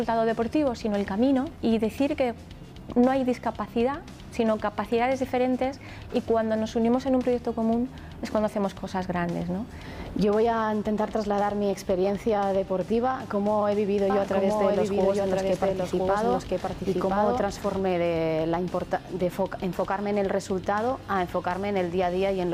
resultado deportivo, sino el camino y decir que no hay discapacidad sino capacidades diferentes y cuando nos unimos en un proyecto común es cuando hacemos cosas grandes. ¿no? Yo voy a intentar trasladar mi experiencia deportiva, cómo he vivido yo a través de los juegos en los que he participado y cómo transformé de, la de enfocarme en el resultado a enfocarme en el día a día y en